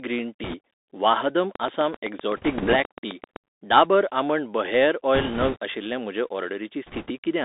green tea, Vahdam Assam exotic black tea, Dabur almond hair oil नग आशिल्ले म्हजे ऑर्डरीची स्थिती कितें